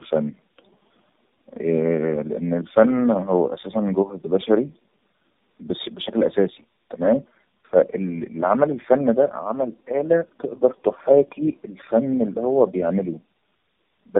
الفن ءءء لان الفن هو اساسن جهد بشري بشكل اساسي فالعمل الفن ده عمل اله تقدر تحاكي الفن اللي هو بيعمله